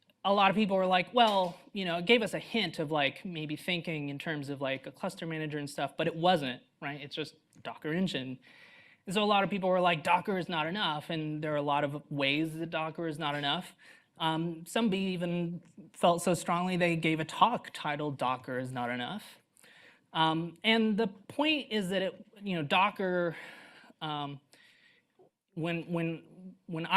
a lot of people were like, well, you know, it gave us a hint of like maybe thinking in terms of like a cluster manager and stuff, but it wasn't right. It's just Docker engine. And so a lot of people were like, Docker is not enough, and there are a lot of ways that Docker is not enough. Um, some even felt so strongly they gave a talk titled Docker is Not Enough. Um, and the point is that it, you know, Docker, um, when, when, when I